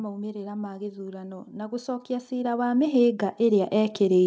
maumĩrira ma gĩthurano na gũcokĩa cira wa mĩhĩnga ĩrĩa ekĩrĩirwo.